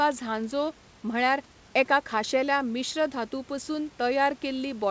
वा झांजो, म्हळ्यार एका खाशेल्या मिश्रधातूपसून तयार केल्ली